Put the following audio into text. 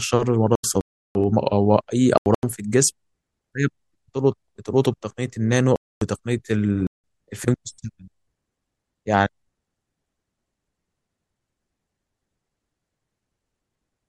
الشر ورم او اي الجسم هي بتلقط بتلقطه بتقنيه النانو بتقنيه ال- الفيلم يعني